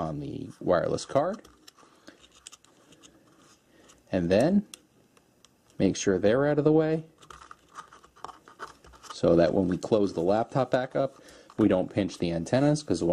on the wireless card and then make sure they're out of the way so that when we close the laptop back up we don't pinch the antennas because one